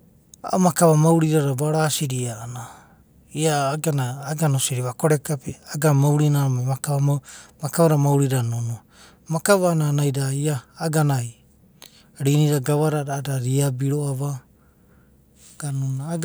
A’a makuva mauri dada marasida ia iagana asidi verasidia a’anana hia iagana. iagana osidi ve’kere kapea a’anana iagana mauri nana meu makang mauri dada, makava meori dada genonoa va. Makang a’anana naida ia iagana rinida gawa dada da iabi roa’va ganune iagana